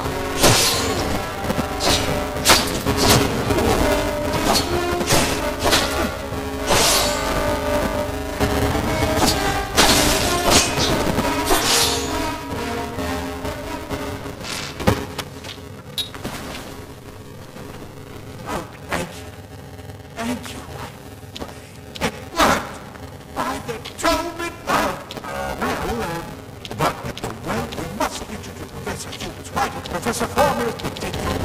Oh, thank you. Thank you. Uh, uh, well, uh, but the uh, well, we must get you to Professor Hughes, right? Professor Farmer is the take it.